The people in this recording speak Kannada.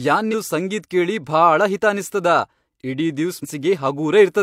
ಯಾನ್ನಿದು ಸಂಗೀತ್ ಕೇಳಿ ಭಾಳ ಹಿತಾ ಅನಸ್ತದ ಇಡೀ ದಿವ್ಸ್ ಮನ್ಸಿಗಿ ಹಗೂರ ಇರ್ತದ.